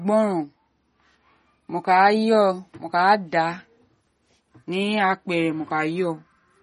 gboron mo ka yo gba da ní akpere mo ka yo